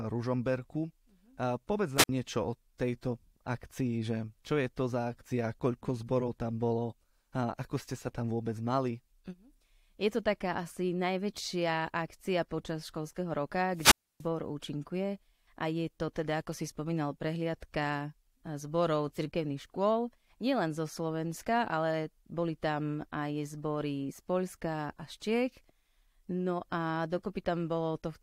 Ružomberku. uh Povedz niečo o tejto akcii, že čo je to za akcia, koľko zborov tam bolo, a ako ste sa tam vôbec mali. Je to taká asi najväčšia akcia počas školského roka, zbor účinkuje a je to teda, ako si spomínal, prehliadka eh, zborov cirkevných škôl, nielen zo Slovenska, ale boli tam aj zbory z Polska a z Čech. No a dokopy tam bolo tohto